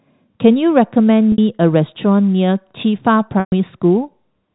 can you recommend me a restaurant near Qifa Primary School